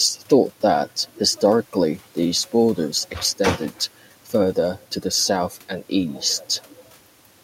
is thought that historically these borders extended further to the south and east.